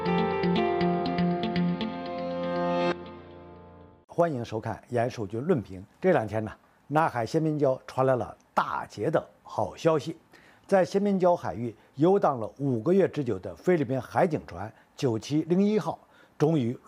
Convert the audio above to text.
欢迎收看严守军论评。这两天呢，南海仙民礁传来了大捷的好消息，在仙民礁海域游荡了五个月之久的菲律宾海警船9701号，终于